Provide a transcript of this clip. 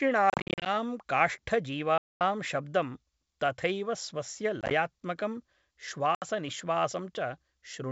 पक्षिणादीनां काष्ठजीवानां शब्दं, तथैव स्वस्य लयात्मकं श्वासनिःश्वासं च